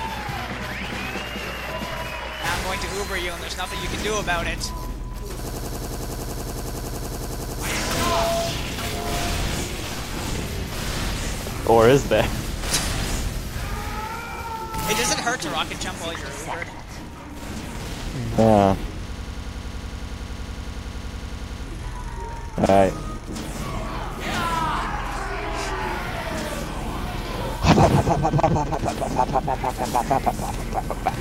Now I'm going to Uber you, and there's nothing you can do about it. Or is there? It doesn't hurt to rocket jump while you're Ubered. Yeah. Alright. Oh,